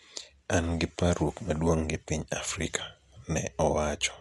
"angi parruok maduong gi piny Afrika" ne owacho